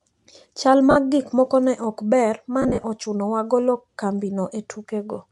Chal mag gikmoko ne ok ber ma ne ochuno wagolo kambino e tukego.